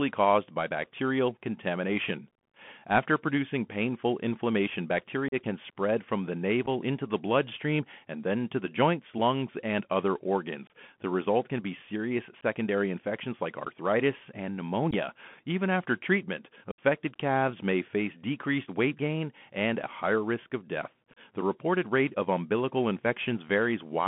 caused by bacterial contamination. After producing painful inflammation, bacteria can spread from the navel into the bloodstream and then to the joints, lungs, and other organs. The result can be serious secondary infections like arthritis and pneumonia. Even after treatment, affected calves may face decreased weight gain and a higher risk of death. The reported rate of umbilical infections varies